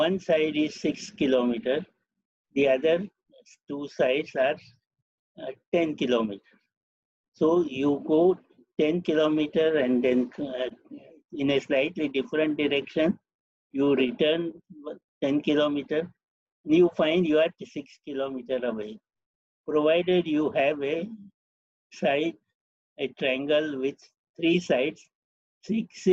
one side is six kilometer, the other two sides are uh, 10 kilometer. So you go 10 kilometer and then uh, in a slightly different direction you return 10 kilometer, you find you are 6 kilometer away. Provided you have a side, a triangle with three sides, 6,